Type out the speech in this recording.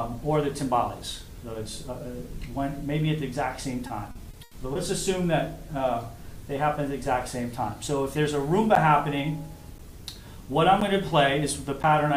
or the timbales, those, uh, uh when, maybe at the exact same time. But let's assume that uh, they happen at the exact same time. So if there's a rumba happening, what I'm going to play is the pattern I